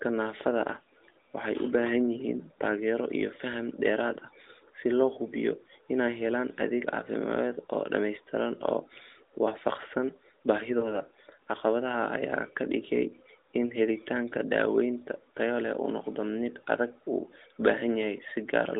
naafada ah waxay u baahan yihiin taageero iyo faham dheeraad ah si loo hubiyo inay helaan adeeg caafimaad oo dhamaystiran oo waafaqsan baahidooda. Caqabadahan ayaa ka dhigaya in helitaanka daaweyn tayo leh uu noqdo mid adag oo u baahan in si gaar ah